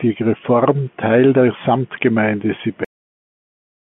die Reform Teil der Samtgemeinde Sibbesse.